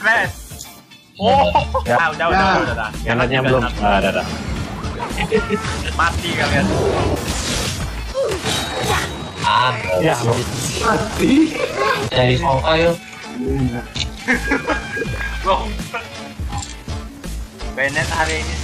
ya. Ah, ya. udah, udah, ya, kan? udah, belum. udah, Mati kalian. Ah, Mati. Ya. Dari sofa yuk. Bennett hari ini